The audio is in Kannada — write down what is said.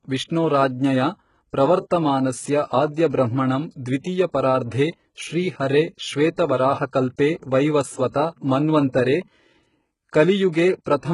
ವಿಷ್ಣೋರಾಜ್ಞಯಾ ಪ್ರವರ್ತಮಾನಸ್ಯ ಆದ್ಯಬ್ರಹ್ಮಣಃ ದ್ವಿತೀಯ ಪರಾರ್ಧೇ ಶ್ರೀ ಹರೇಃ ಶ್ವೇತವರಾಹಕಲ್ಪೇ ವೈವಸ್ವತ ಮನ್ವಂತರೇ ಕಲಿಯುಗೇ ಪ್ರಥಮ